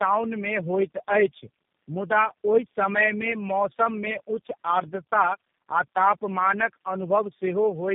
साओनमे होइत अछि मुदा ओहि समयमे मौसममे उच्च आर्द्रता आ तापमानक अनुभव सेहो होइत